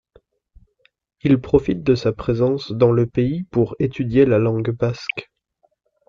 Il profite de sa présence dans le pays pour étudier la langue basque.